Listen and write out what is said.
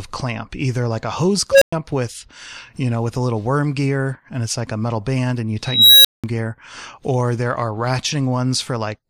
of clamp, either like a hose clamp with, you know, with a little worm gear and it's like a metal band and you tighten gear, or there are ratcheting ones for like